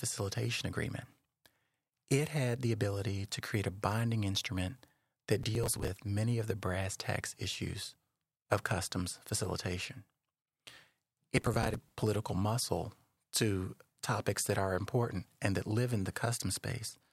Facilitation Agreement. It had the ability to create a binding instrument that deals with many of the brass tacks issues of customs facilitation. It provided political muscle to topics that are important and that live in the custom space.